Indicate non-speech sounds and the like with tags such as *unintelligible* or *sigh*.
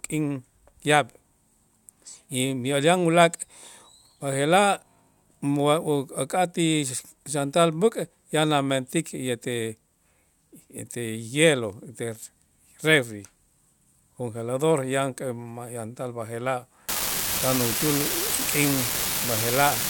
k'in yaab' y miyaj yan ulaak' b'aje'laj *unintelligible* o ak'atij *noise* xantal b'äk' yan amentik yete ete hielo ete refri conjelador yan que ma' yantal b'aje'laj tan uxul k'in b'aje'laj.